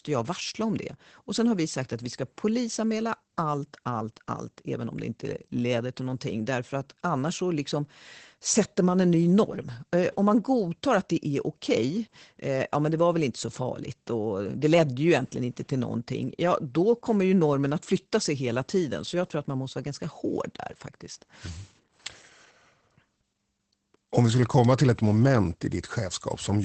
jag varsla om det. Och sen har vi sagt att vi ska polisanmäla allt, allt, allt, även om det inte leder till någonting. Därför att annars så liksom sätter man en ny norm. Eh, om man godtar att det är okej, eh, ja men det var väl inte så farligt och det ledde ju egentligen inte till någonting. Ja, då kommer ju normen att flytta sig hela tiden. Så jag tror att man måste vara ganska hård där faktiskt. Mm om vi skulle komma till ett moment i ditt chefskap som